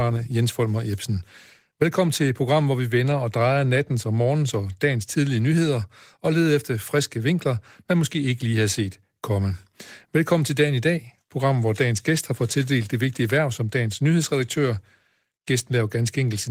Jens Folmer Jebsen. Velkommen til et program, hvor vi vender og drejer nattens og morgens og dagens tidlige nyheder og leder efter friske vinkler, man måske ikke lige har set komme. Velkommen til Dagen i dag, program, hvor dagens gæst har fået tildelt det vigtige værv som dagens nyhedsredaktør. Gæsten laver ganske enkelt sin